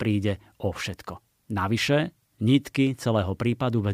príde o všetko. Navyše, nitky celého prípadu vedú